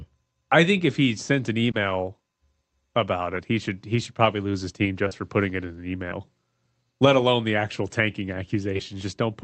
I think if he sent an email about it, he should he should probably lose his team just for putting it in an email. Let alone the actual tanking accusations. Just don't put